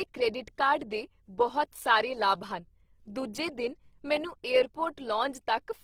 Credit card ਦੇ ਬਹੁਤ ਸਾਰੇ ਲਾਭ ਹਨ। ਦੂਜੇ ਦਿਨ ਮੈਨੂੰ ਏਅਰਪੋਰਟ ਲੌਂਜ ਤੱਕ